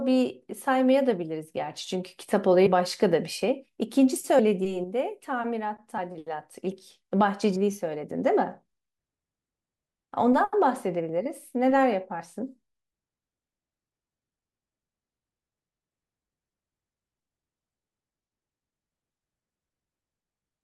hobi saymaya da biliriz gerçi. Çünkü kitap olayı başka da bir şey. İkinci söylediğinde tamirat, tadilat, ilk bahçeciliği söyledin, değil mi? Ondan bahsedebiliriz. Neler yaparsın?